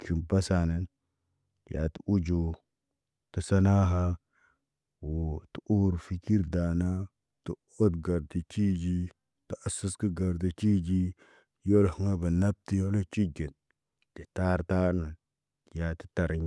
mukim pasa nan. Yatu uɟu. Tasana ha. Woo tə urfi kir dana, tə ot gartə ciɟi, ta asuskə gardi ciɟi. Yolho ma banak ti yolo ciɟen. De tar taarnan, yaatu tariɲ